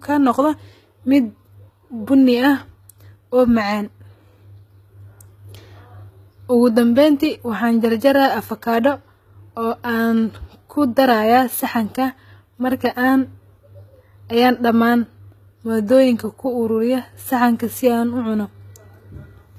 naqdo mid buuni ah o macaan ugu dambenti waxan jarajar avocado oo an kudaraya saxanka marka an ayan damaan madoyinka ku ururiya saxanka si an u cuuno.